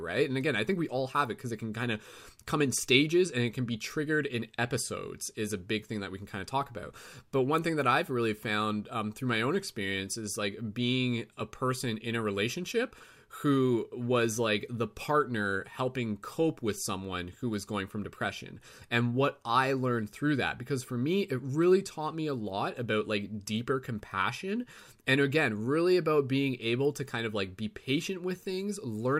right? And again, I think we all have it because it can kind of come in stages and it can be triggered in episodes, is a big thing that we can kind of talk about. But one thing that I've really found um, through my own experience is like being a person in a relationship who was like the partner helping cope with someone who was going from depression and what I learned through that because for me it really taught me a lot about like deeper compassion and again really about being able to kind of like be patient with things learning